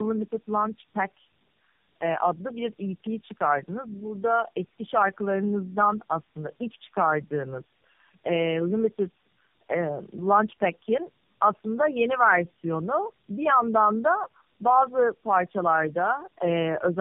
Unlimited Lunch Pack e, adlı bir EP çıkardınız. Burada eski şarkılarınızdan aslında ilk çıkardığınız e, Limited e, Lunch Pack'in aslında yeni versiyonu bir yandan da bazı parçalarda e,